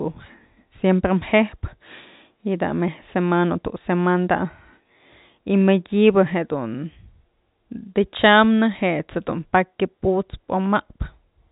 siemprem jejpë ji'i da'a met's semana tu'u semana da'a y mëdyëbë dun të chyamnë jet's dun pakya put'spë o map'pë.